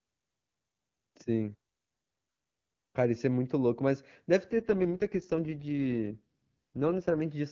Sim. Cara, isso é muito louco, mas deve ter também muita questão de, de não necessariamente de